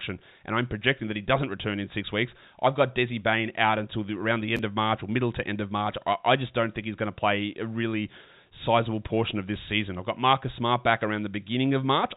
and I'm projecting that he doesn't return in six weeks. I've got Desi Bane out until the, around the end of March or middle to end of March. I, I just don't think he's going to play a really sizable portion of this season. I've got Marcus Smart back around the beginning of March.